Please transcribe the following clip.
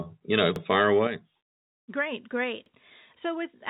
uh, you know, fire away. Great, great. So, with